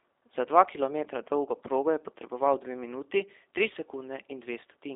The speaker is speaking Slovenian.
Za dva kilometra dolgo progo je potreboval dve minuti, tri sekunde in dve stotinki.